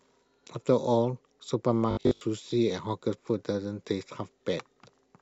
after all supermarket sushi and hawker food doesn't taste half bad